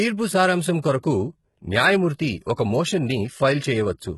తీర్పు సారాంశం కొరకు న్యాయమూర్తి ఒక మోషన్ని ఫైల్ చేయవచ్చు.